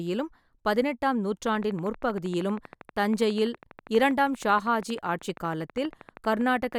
பதினெட்டாம் நூற்றாண்டின் முற்பகுதியிலும் தஞ்சையில் இரண்டாம் ஷாஹாஜி ஆட்சிக் காலத்தில் கர்நாடக